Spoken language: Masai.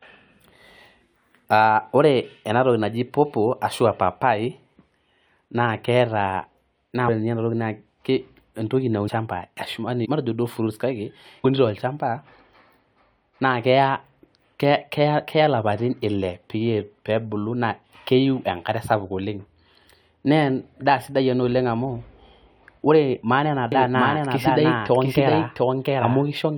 Aa ore ena toki naji popo arashu aa papaai, entoki nauni tolchamba matejo duo fruits kake keuni tolchamba naa keya ilapaitin ile peebulu naa keyieu enkare sapuk oleng'. Naa endaa sidai ena oleng' amu ore maana enadaa naa kesidai too nkera amu kisho